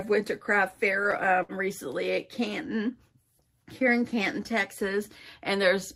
went to craft fair um, recently at Canton here in Canton, Texas, and there's